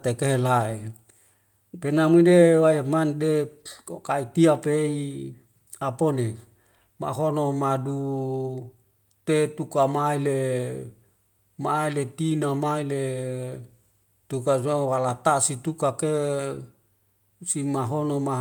tekehe la e. pena muide wai mandek ko kaitiap pei apone mahono madu te tuka maile maile tina maile tufazwaw halatas itu kake simahono